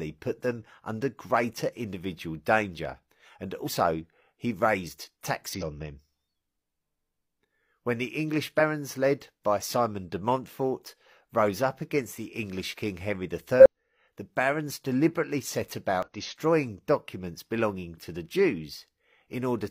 put them under greater individual danger, and also he raised taxes on them. When the English barons, led by Simon de Montfort, rose up against the English King Henry III, the barons deliberately set about destroying documents belonging to the Jews in order